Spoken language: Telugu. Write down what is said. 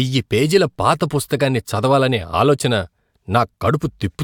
వెయ్యి పేజీల పాత పుస్తకాన్ని చదవాలనే ఆలోచన నా కడుపు